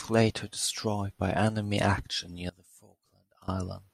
later destroyed by enemy action near the Falkland Islands.